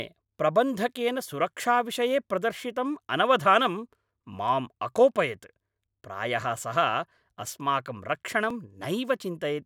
प्रबन्धकेन सुरक्षाविषये प्रदर्शितम् अनवधानम् माम् अकोपयत्। प्रायः सः अस्माकं रक्षणं नैव चिन्तयति